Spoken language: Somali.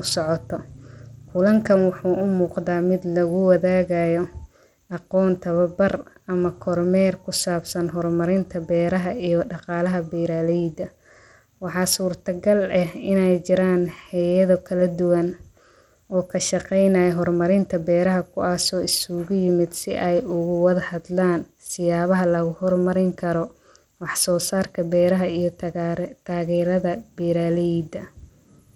u socdaan. kulanKan wuxuu u muuqdaa mid lagu wadaagayo aqoon, tababar, kormeer ku saabsan horumarinta beeraha iyo dhaqaalaha beeraleyda. Waxa suurtagal ah inay jiraan hay’ado kala duwan oo ka shaqeynaya horumarinta beeraha kuwaasoo isugu yimid si ay u wada hadlaan siyaabaha lagu horumarin karo wax soo saarka beeraha iyo taageerada beeraleyda.